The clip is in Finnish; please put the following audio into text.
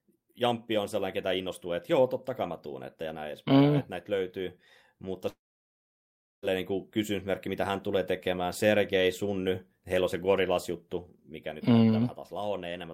Jamppi on sellainen, ketä innostuu, että joo, totta kai mä tuun, että ja näin mm. että näitä löytyy. Mutta edelleen niin kysymysmerkki, mitä hän tulee tekemään. Sergei, Sunny, heillä on se gorilasjuttu, mikä nyt mm. on taas lahonee enemmän